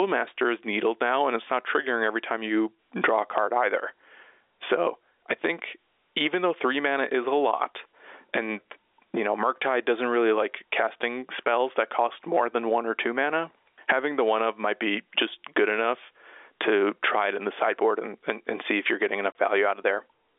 Bowmaster is needled now, and it's not triggering every time you draw a card either. So I think even though three mana is a lot, and you know, Murktide doesn't really like casting spells that cost more than one or two mana, having the one of might be just good enough to try it in the sideboard and, and, and see if you're getting enough value out of there.